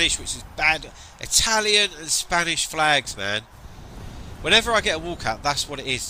which is bad. Italian and Spanish flags, man. Whenever I get a walkout, that's what it is.